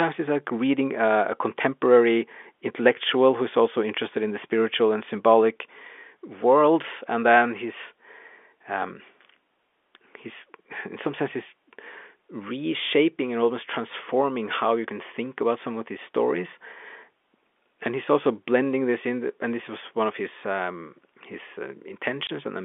it's like reading a, a, contemporary intellectual who's also interested in the spiritual and symbolic worlds, and then he's um, he's in some sense he's reshaping and almost transforming how you can think about some of these stories. And he's also blending this in, and this was one of his um, his uh, intentions and